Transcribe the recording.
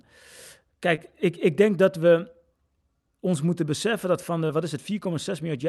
Kijk, ik, ik denk dat we ons moeten beseffen dat van de, wat is het, 4,6 miljard jaar